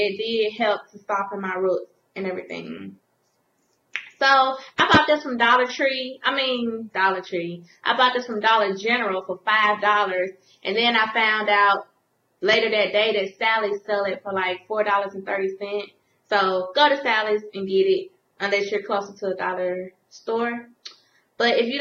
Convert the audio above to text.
it did help to soften my roots and everything. So I bought this from Dollar Tree. I mean Dollar Tree. I bought this from Dollar General for five dollars, and then I found out later that day that Sally's sell it for like four dollars and thirty cent. So go to Sally's and get it unless you're closer to a dollar store. But if you